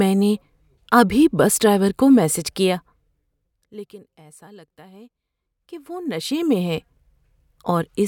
میں نے ابھی بس ڈرائیور کو میسج کیا لیکن ایسا لگتا ہے کہ وہ نشے میں ہے اور